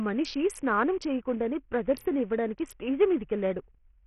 మనిషి స్నానం చేయకుండానే ప్రదర్శన ఇవ్వడానికి స్టేజి మీదికెళ్లాడు.